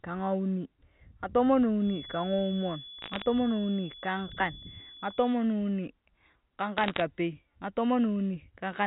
ka ngauni ngatomon uni ka ngoomon ngatomon uuni ka angakan ngatomon uni ka ngakankapei ngatomon uni ka ngakan